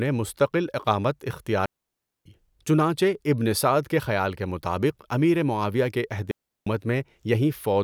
نے مستقل اقامت اختیار چنانچہ ابن سعد کے خیال کے مطابق امیر معاویہ کے عہد حکومت میں یہیں فوت